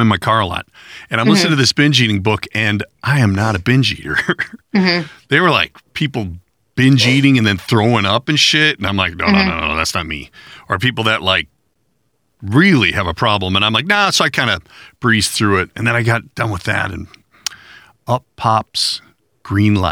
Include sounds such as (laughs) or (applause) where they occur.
in my car a lot and I'm mm-hmm. listening to this binge eating book and I am not a binge eater. (laughs) mm-hmm. They were like people binge eating and then throwing up and shit. And I'm like, no, mm-hmm. no, no, no, that's not me. Or people that like really have a problem. And I'm like, nah. So I kind of breezed through it. And then I got done with that and up pops Green Light,